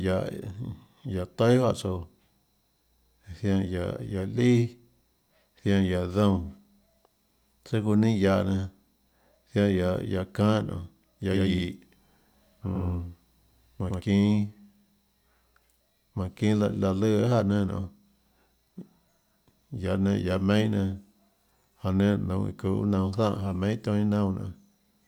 guiahå taíà juáhã tsouã zianã guiahå guiahå lià zianã guiahå doúnã tsùà çounã neinâ guiahå nénâ ianã guiahå guiahå çanhâ nonê guiahå guíhå jonã jmánhå çinå jmánhå çinå láhã lùã guiohà jáhã nénâ nonê guiahå nénâ guiahå meinhâ nénâ jáhã nénâ nounhå iâ çuhå záhã jáhã meinhâ tionhâ â naunã nonê